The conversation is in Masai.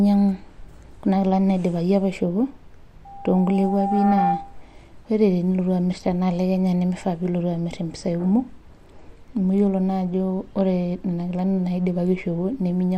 teninyang'u kuna kilani naidipaki apa aishopo too nkulie kuapi naa ore tenilotu amir tena alo e Kenya nemifaa piilotu amir impisai kumok amu iyiolo naa ajo ore nena kilani naidipaki aishopo neminyang'uni